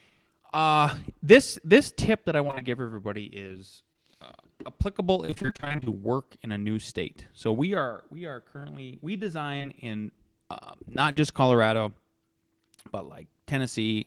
Uh, this this tip that I want to give everybody is uh, applicable if you're trying to work in a new state. So we are we are currently we design in uh, not just Colorado, but like Tennessee,